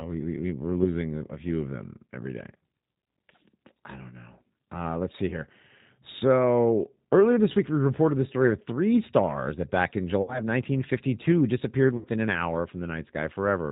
we we we're losing a few of them every day. I don't know. Uh, let's see here. So earlier this week, we reported the story of three stars that back in July 1952 disappeared within an hour from the night sky forever,